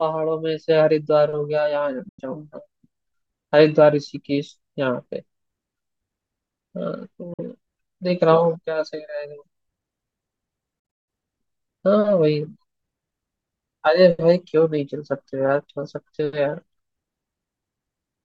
पहाड़ों में से हरिद्वार हो गया यहाँ जाना चाहूंगा हरिद्वार ऋषिकेश यहाँ पे हाँ तो देख रहा हूँ क्या सही रहेगा हाँ वही अरे भाई क्यों नहीं चल सकते यार चल सकते हो यार